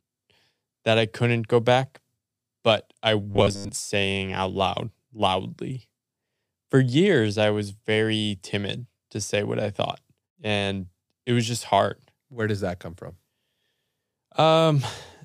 that I couldn't go back, but I wasn't saying out loud, loudly. For years, I was very timid to say what I thought, and it was just hard. Where does that come from? Um,